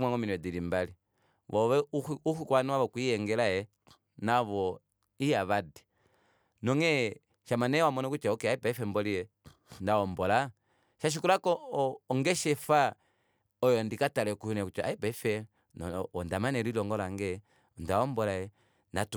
ngoo ominwe dili mbali voo u- u- xu ouxuku vati vokulihengela ee navo ihavadi nonghee shama nee wamono kutya aaye paife mboli ee ndahombola shashikulako ongeshefa oyo ndikatale kuyo nee kutya ai paife ondamana elilongo lange ondahombola ee natu